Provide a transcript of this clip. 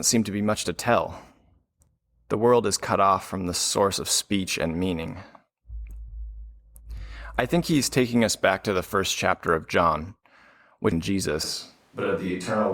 seem to be much to tell. The world is cut off from the source of speech and meaning. I think he's taking us back to the first chapter of John, which man Jesus, but of the eternal